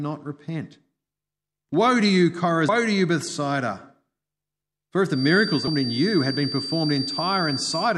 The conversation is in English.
not repent. Woe to you, Chorazin! Woe to you, Bethsaida! For if the miracles that performed in you had been performed in Tyre and Sidon,